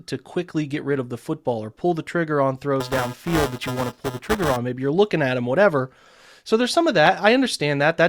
to quickly get rid of the football or pull the trigger on throws downfield that you want to pull the trigger on. Maybe you're looking at him, whatever. So there's some of that. I understand that. That